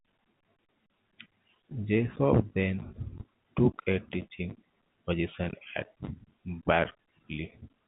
Jacob then took a teaching position at Berklee.